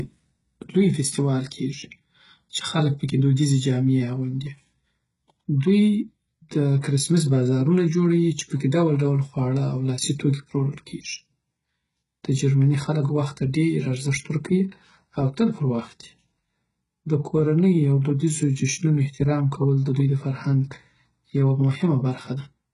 لوی فستیوال کیږي، چی خلک پکې دودیز جامې اغوندي. دوی د کرسمس بازارونه جوړوي چی پکې ډول ډول خواړه او لاسی توکي پلورل کیږي. د جرمني خلک وخت ته ډېر ارزښت ورکوي او تل په وخت دي. د کورنۍ او دودیزو جشنونو احترام کول د دوی د فرهنګ یوه مهمه برخه ده.